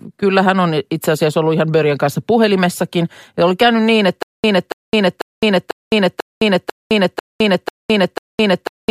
kyllä hän on itse asiassa ollut ihan Börjen kanssa puhelimessakin. Ja oli käynyt niin, että